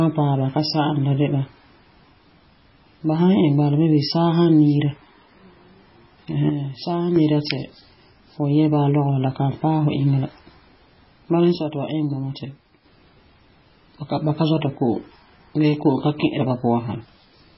san paɛ ba, ba ka sageni la de la ba san iŋɛ bala, maybe saa san niira ɛɛn hɛɛn Saa san niira ti fu yɛ bala lɔgerɔ la, la kan paɛ inŋa la. Bala zuo n sɔi ti ba iŋe bama ti ba ka, ba ka zɔta bii ti Ko'om ka ki'ira ba puan sa.